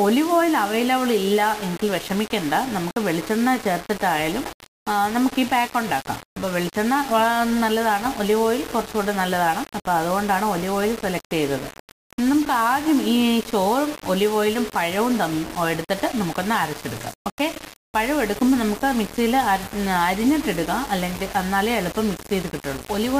olive oil available ഇല്ല എങ്കിൽ വിഷമിക്കേണ്ട നമുക്ക് വെളിച്ചെണ്ണ ചേർത്തിട്ടായാലും നമുക്ക് ഈ പാക്ക് ഉണ്ടാക്കാം അപ്പോൾ വെളിച്ചെണ്ണ നല്ലതാണ് ഒലിവ് ഓയിൽ കുറച്ചുകൂടെ നല്ലതാണ് അപ്പോൾ അതുകൊണ്ടാണ് ഒലിവ് ഓയിൽ സെലക്ട് ചെയ്തത് നമുക്ക് ആദ്യം ഈ ചോറും ഒലിവ് ഓയിലും പഴവും തമ്മിൽ എടുത്തിട്ട് നമുക്കൊന്ന് അരച്ചെടുക്കാം ഓക്കെ പഴം എടുക്കുമ്പോൾ നമുക്ക് മിക്സിയിൽ അരിഞ്ഞിട്ടെടുക്കാം അല്ലെങ്കിൽ എന്നാലേ എളുപ്പം മിക്സ് ചെയ്ത് കിട്ടുള്ളൂ ഒലിവ്